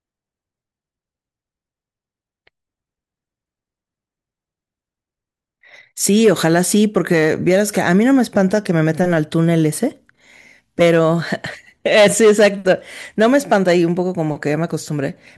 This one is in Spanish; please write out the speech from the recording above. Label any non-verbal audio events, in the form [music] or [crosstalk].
Sí, ojalá sí, porque vieras que a mí no me espanta que me metan al túnel ese, pero [laughs] eh, sí, exacto. No me espanta y un poco como que ya me acostumbré,